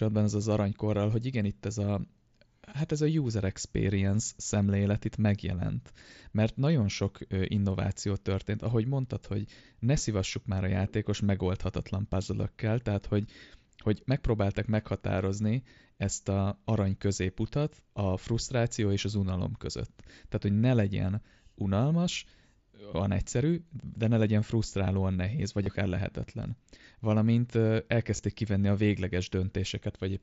ez az aranykorral, hogy igen, itt ez a hát ez a user experience szemlélet itt megjelent, mert nagyon sok innováció történt, ahogy mondtad, hogy ne szivassuk már a játékos megoldhatatlan puzzle tehát hogy hogy megpróbáltak meghatározni ezt a arany középutat a frusztráció és az unalom között. Tehát, hogy ne legyen unalmas, olyan egyszerű, de ne legyen frusztrálóan nehéz, vagy akár lehetetlen. Valamint elkezdték kivenni a végleges döntéseket, vagy